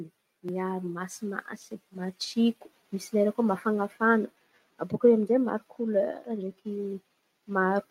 miaro masimasin̈y, matsiko misy lerany koa mafan̈afana. ABaka iô aminjay maro kolera ndraiky maro